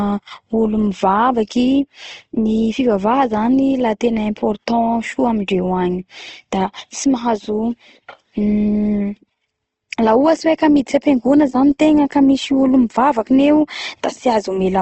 olo mivavaky gny fivavaha zany la tena important soa amindreo agny da tsy mahazo La ohatsy hoe ka miditsy ampengona zany tegna ka misy olo mivavaky eo da tsy mahazo ome